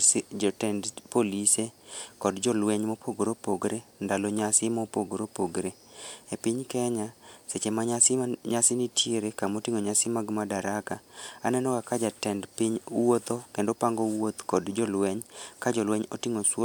jotend polise kod jolweny ma opogore opogore ndalo nyasi ma opogore opogore.E piny Kenya seche ma nyasi nitiere kamotingo nyasi mag Madaraka ,aneno ga ka jatend piny wuotho kendo pango wuoth kod jolweny ka jolweny otingo sword